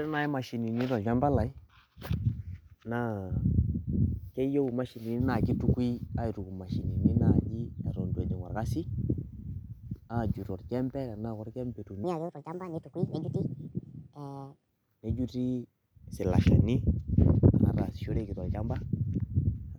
nayii imashinini tolchampa lai naa keyieu imasinini naa keitukui aituk imashinini nayii eton ito ejing orkasi, aajut olchempe tenaa olchempe eitumiaki tolchampa neitukui, nejuti isilashini naatasishoreki tolchampa